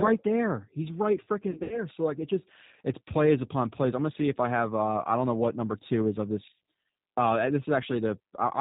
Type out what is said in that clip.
right there. He's right freaking there. So like it just it's plays upon plays. I'm gonna see if I have. uh I don't know what number two is of this. Uh, this is actually the. I,